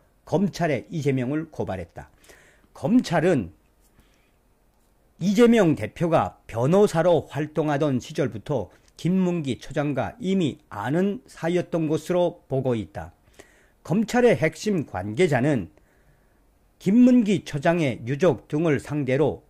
검찰에 이재명을 고발했다. 검찰은 이재명 대표가 변호사로 활동하던 시절부터 김문기 처장과 이미 아는 사이였던 것으로 보고 있다. 검찰의 핵심 관계자는 김문기 처장의 유족 등을 상대로